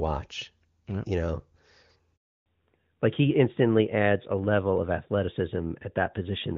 watch. Yeah. You know, like he instantly adds a level of athleticism at that position